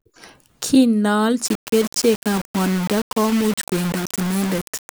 Kinge alji krichek ab ngwonindo komuch kwemndot inendet.